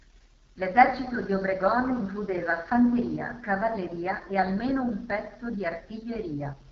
L'esercito di Obregón includeva fanteria, cavalleria e almeno un pezzo di artiglieria.